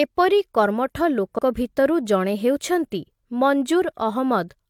ଏପରି କର୍ମଠ ଲୋକଙ୍କ ଭିତରୁ ଜଣେ ହେଉଛନ୍ତି ମଞ୍ଜୁର୍ ଅହମଦ୍‌